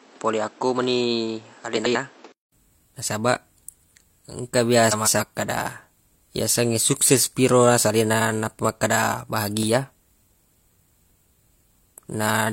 pole akku meni alena nasabaq engka biasa makkeda yasengnge sukses pi ro naseng alena nappa makkeda bahagia na